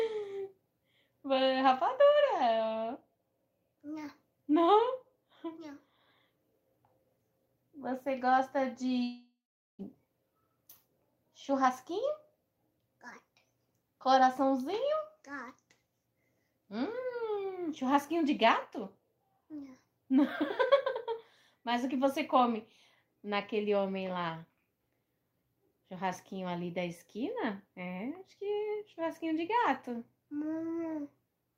rapadura. Não. Não? Não. Você gosta de churrasquinho? Gato. Coraçãozinho? Gato. Hum, churrasquinho de gato? Não. Não. Mas o que você come naquele homem lá? Churrasquinho ali da esquina? É, acho que churrasquinho de gato. Hum.